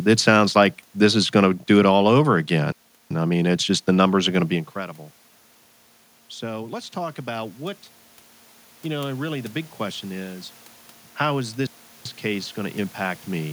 It sounds like this is going to do it all over again. I mean, it's just the numbers are going to be incredible. So let's talk about what, you know, and really the big question is how is this case going to impact me?